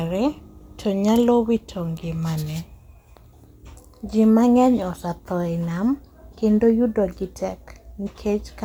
to nyalo wito ngimane, ji mang'eny osetho e nam kendo yudogi tek nikech